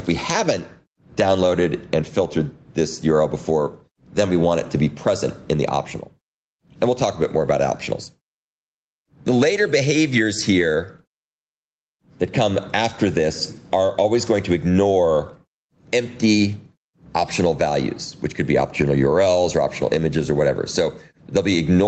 if we haven't downloaded and filtered this URL before, then we want it to be present in the optional. And we'll talk a bit more about optionals the later behaviors here that come after this are always going to ignore empty optional values, which could be optional URLs or optional images or whatever. So they'll be